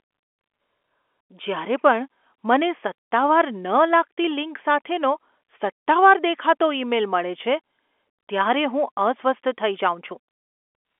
જ્યારે પણ મને સત્તાવાર ન લાગતી લિંક સાથેનો સત્તાવાર દેખાતો ઈમેઇલ મળે છે ત્યારે હું અસ્વસ્થ થઈ જાઉં છું.